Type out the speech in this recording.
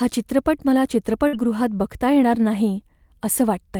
हा चित्रपट मला चित्रपटगृहात बघता येणार नाही असं वाटतंय.